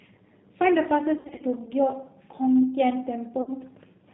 find the fastest way to Giok Hong Tian Temple